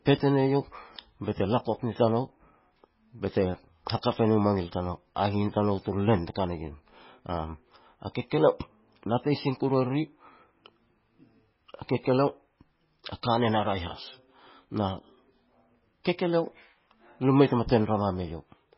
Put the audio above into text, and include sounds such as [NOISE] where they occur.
pet e ne eiau [NOISE] bete lakop ni tanou, bete hakap e no mangil tanou tara hihin tanou turu len te ka na ien. A-a [NOISE] kekeleo natei sin kuru e riri. A kekeleo a kanen a raeh has na kekeleo lom mei ta ma tuan rama me eiau.